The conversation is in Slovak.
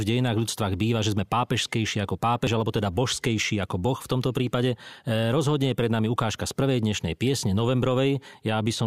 v dejinách ľudstva býva, že sme pápežskejší ako pápež, alebo teda božskejší ako boh v tomto prípade. E, rozhodne je pred nami ukážka z prvej dnešnej piesne, novembrovej. Ja by som